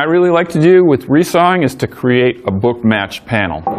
really like to do with resawing is to create a book match panel.